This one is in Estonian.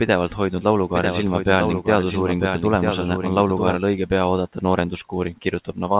pidevalt hoidnud laulukaarel silma peal ning teadusuuringute tulemusena on laulukaarel õige pea oodata noorenduskuuri, kirjutab